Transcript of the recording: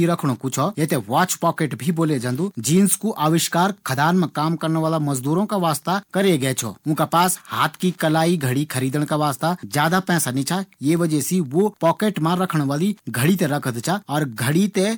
रखणा कू छौ जी थें वॉच पॉकेट भी बोले जांदू। जीन्स कू अविष्कार खदान मा काम करना वालों का वास्ता करै गै छौ। ऊंका पास हाथ की घड़ी खरीदणा का वास्ता प्रयाप्त पैसा नी छा। जीका वजह सी वू पॉकेट मा रखणा वाली घड़ी रखदा छा। घड़ी थें